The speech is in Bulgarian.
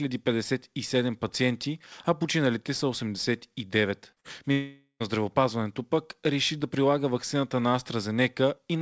3057 пациенти, а починалите са 89. здравопазването пък реши да прилага вакцината на AstraZeneca и